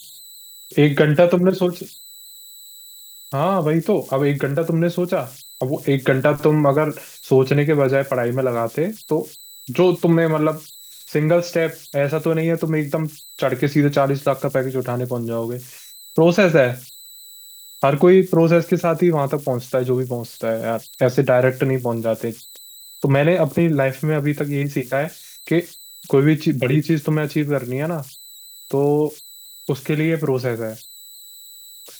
एक घंटा तुमने सोच हाँ वही तो अब एक घंटा तुमने सोचा अब वो एक घंटा तुम अगर सोचने के बजाय पढ़ाई में लगाते तो जो तुम्हें मतलब सिंगल स्टेप ऐसा तो नहीं है तुम एकदम चढ़ के सीधे चालीस लाख का पैकेज उठाने पहुंच जाओगे प्रोसेस है हर कोई प्रोसेस के साथ ही वहां तक पहुंचता है जो भी पहुंचता है यार ऐसे डायरेक्ट नहीं पहुंच जाते तो मैंने अपनी लाइफ में अभी तक यही सीखा है कि कोई भी चीज बड़ी चीज तुम्हें अचीव करनी है ना तो उसके लिए प्रोसेस है